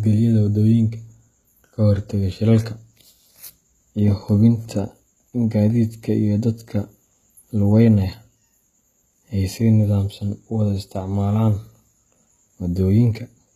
nabadgelyada waddooyinka, ka hortagga shilalka, iyo hubinta in gaadiidka iyo dadka lugeynaya ay si nidaamsan u wada isticmaalaan wadooyinka.